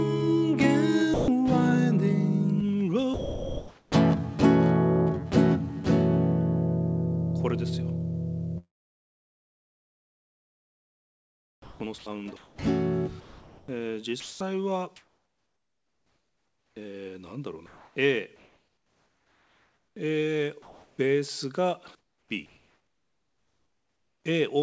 「これですよ、はい、このサウンド、えー、実際は、えー、なんだろうな A, A ベースが BA オ